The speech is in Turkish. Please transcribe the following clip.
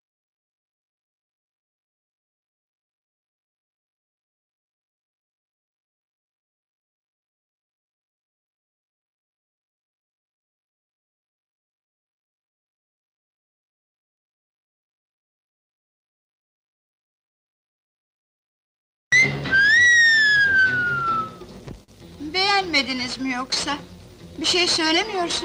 Beğenmediniz mi yoksa? Bir şey söylemiyorsunuz.